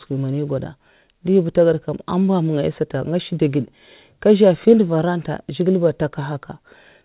skwi man èhgwod a ndohiba tègèdè kam amba manga'takahak'haka nkè zhè mfyi ndèv aranta sa zhigilè dè ta takhaka